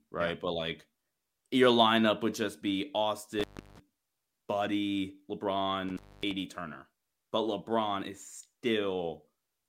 right? Yeah. But like your lineup would just be Austin, Buddy, LeBron, AD Turner. But LeBron is still